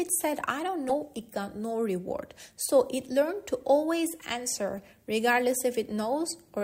it said, I don't know, it got no reward. So it learned to always answer, regardless if it knows or